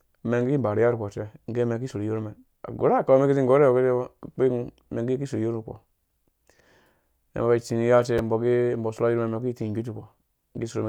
mɛɛ gɛ mɛɛ ki soru iyorh mɛn nuko ce mɛn ba itsi ni iya cɛ mboge mbo soruwa iyorh mɛni mɛn ki ti igwirh nukpɔ